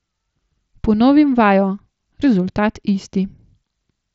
Ponovim vajo, rezultat isti.